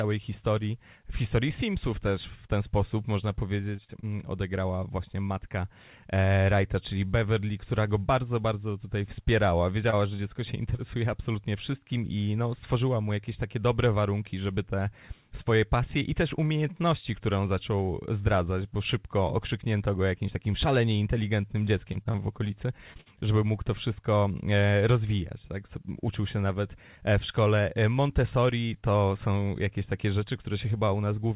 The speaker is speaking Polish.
całej historii, w historii Simsów też w ten sposób, można powiedzieć, mm, odegrała właśnie matka e, Wrighta, czyli Beverly, która go bardzo, bardzo tutaj wspierała. Wiedziała, że dziecko się interesuje absolutnie wszystkim i no, stworzyła mu jakieś takie dobre warunki, żeby te swoje pasje i też umiejętności, które on zaczął zdradzać, bo szybko okrzyknięto go jakimś takim szalenie inteligentnym dzieckiem tam w okolicy, żeby mógł to wszystko e, rozwijać. Tak? Uczył się nawet e, w szkole e, Montessori. To są jakieś takie rzeczy, które się chyba u nas głównie